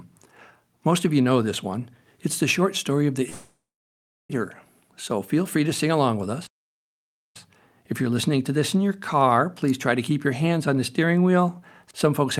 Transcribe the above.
Most of you know this one. It's the short story of the Spider. So feel free to sing along with us. If you're listening to this in your car, please try to keep your hands on the steering wheel. Some folks